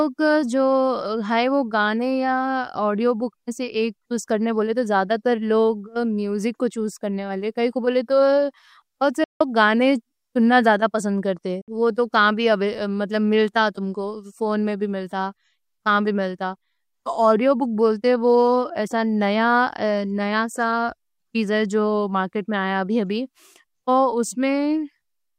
لوگ جو ہیں وہ گانے یا آڈیو بک سے ایک چوز کرنے بولے تو۔ زیادہ تر لوگ میوزک کو چوز کرنے والے کائیں کوں بولے تو، بہت سے لوگ گانے سننا زیادہ پسند کرتے۔ وہ تو کائیں بھی ملتا، تم کو فون میں بھی ملتا، کائیں بھی ملتا۔ آڈیو بک بولتے وہ ایسا نیا سا چیز ہے جو مارکیٹ میں آیا ابھی ابھی۔ اور اُس میں